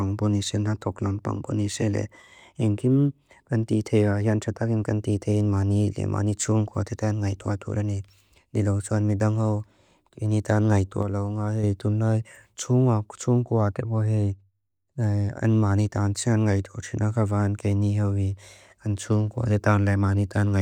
pu nísé na tók lampánk pu nísé lé. Án kín kán títé án chátaikín kán títé ma ní lé ma nítuálau chántu áni ngaítuálau áni. Lé lóosá án mí tángháu ké nítan ngaítuálau ángá hé tún lái tsuúngá kú tsuúngkú áté pu hé. Án ma nítan chán ngaítuá chú na kávan ké ní hauí. Án tsuúngkú áté tán lé ma nítan